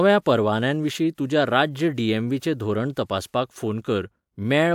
नव्या परवान्यांविशीं तुज्या राज्य डी.एम.व्ही.चें धोरण तपासपाक फोन कर, मेळ